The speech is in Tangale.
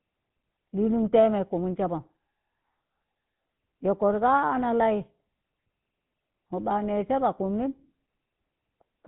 lịịnụm tẹẹmẹ kụmụn sabam, yọkọt ga analaị mọ ba nẹẹz saba kụmnịm, ka